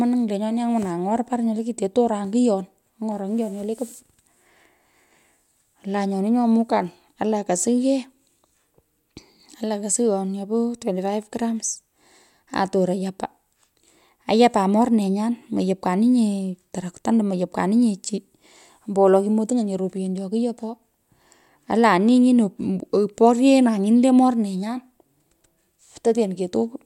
komnuny lenyoni, angwana ny’or par nyo le kitee atoran ngiyon nyole kepich, ola nyoni, nyo mukan alan kusughee, alan kusughon nyopo twenty five grams atoron yapaa, ayapan morenyan, mayopkanin nye tarakta ando mayapkanini nye chi, ombowolo kimotingenye ropyen cho kuyopo, alan an nyino, oporyeenan nyini le mornenyan, to ten kotokwu,